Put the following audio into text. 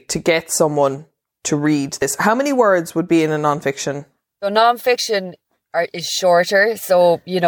to get someone to read this. How many words would be in a nonfiction? So nonfiction are, is shorter. So, you